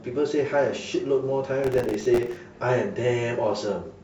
people say hi a shit load more times than they say I am damn awesome